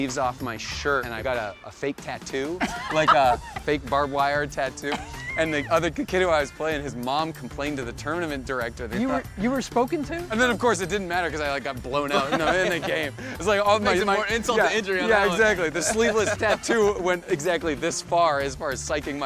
off my shirt and I got a, a fake tattoo, like a fake barbed wire tattoo. And the other kid who I was playing, his mom complained to the tournament director. They you thought, were you were spoken to? And then of course it didn't matter because I like got blown out in the, in the game. It's like all it my, my more insult yeah, to injury. yeah, exactly. The sleeveless tattoo went exactly this far as far as psyching my